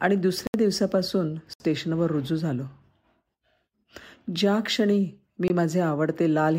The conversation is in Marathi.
आणि दुसऱ्या दिवसापासून स्टेशनवर रुजू झालो ज्या क्षणी मी माझे आवडते लाल